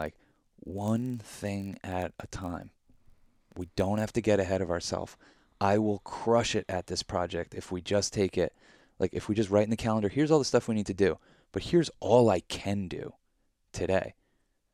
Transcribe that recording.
like one thing at a time. We don't have to get ahead of ourselves. I will crush it at this project if we just take it like if we just write in the calendar, here's all the stuff we need to do, but here's all I can do today.